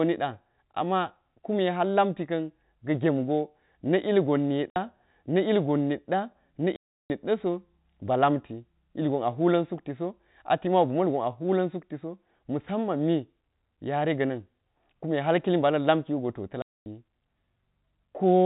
niɗa, kuma ha̱r la̱mti ka̱n ga̱ gem go na ilgon nikɗa na nikɗaso ba̱ lamti, ilgon a hula̱n sulati a tima̱u bi ma̱lgun a hula̱n suati so, mus a̱mma̱n mi yare ga̱na̱n kume ha̱r kili ba̱la̱n lamki wugo to ta lamkiyi, ko